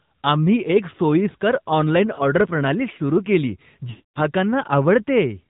आम्ही एक सोयीस्कर ऑनलाइन ऑर्डर प्रणाली सुरू केली, जी ग्राहकांना आवडतेय.